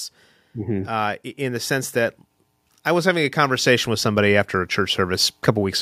Mm-hmm. Uh, in the sense that I was having a conversation with somebody after a church service a couple weeks